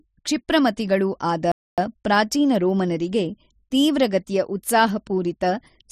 ಕ್ಷಿಪ್ರಮತಿಗಳೂ ಆದ ಪ್ರಾಚೀನ ರೋಮನರಿಗೆ ತೀವ್ರಗತಿಯ ಉತ್ಸಾಹಪೂರಿತ